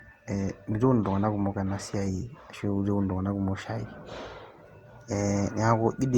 itu eun iltung'anak kumok enasiai, ashu itu eun iltung'anak kumok shai. Neeku ji